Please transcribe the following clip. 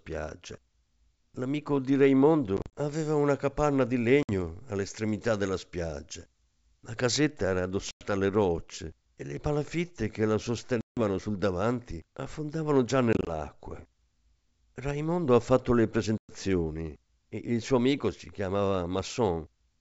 spiaggia. L'amico di Raimondo aveva una capanna di legno all'estremità della spiaggia. La casetta era addossata alle rocce e le palafitte che la sostenevano sul davanti affondavano già nell'acqua. Raimondo ha fatto le presentazioni e il suo amico si chiamava Masson.